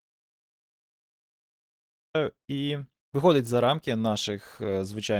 досить вважаю, і виходить за рамки наших е, звичайних